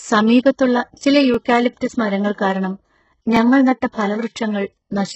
സമീപത്തുള്ള ചില യൂക്കാലിപ്റ്റസ് മരങ്ങൾ കാരണം ഞങ്ങൾ നട്ട ഫലവൃക്ഷങ്ങൾ